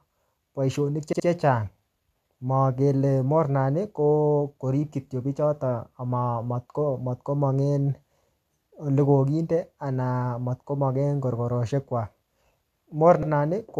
boisonik chechang. Makele mornani ko korip kityo bichitok amatko-matkomong en ole ko kiite, anan matkomong en korokoroshek kwak. Mornani